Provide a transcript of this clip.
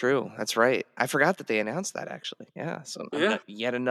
True. That's right. I forgot that they announced that actually. Yeah. So yeah. yet